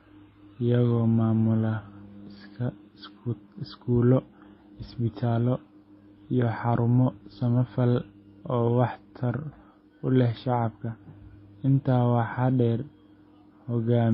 iyagoo maamula iskuullo, isbitaallo, iyo xarumo samafal oo wax tar u leh shacabka. Intaa waxaa dheer,